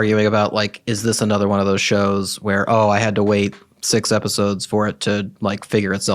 arguing about like, is this another one of those shows where oh, I had to wait six episodes for it to like figure itself